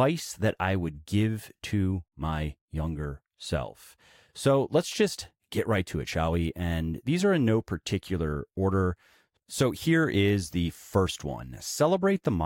advice that I would give to my younger self. So let's just get right to it, shall we? And these are in no particular order. So here is the first one celebrate the